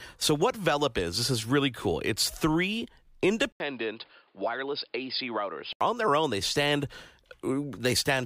So, what Velop is, this is really cool. It's three independent wireless AC routers. They're on their own. They stand they stand